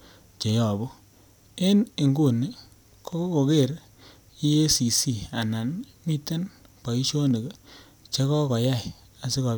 che yobuu en nguni kogoger EACC anan miten boisionik che kokoyay asikopit